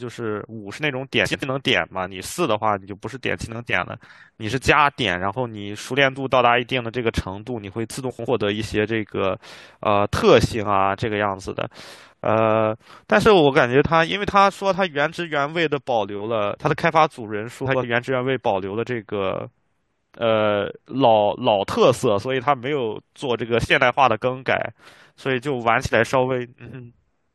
就是五是那种点技能点嘛，你四的话你就不是点技能点了，你是加点，然后你熟练度到达一定的这个程度，你会自动获得一些这个呃特性啊这个样子的。呃，但是我感觉它，因为他说他原汁原味的保留了，他的开发组人说他原汁原味保留了这个呃老老特色，所以他没有做这个现代化的更改，所以就玩起来稍微，嗯，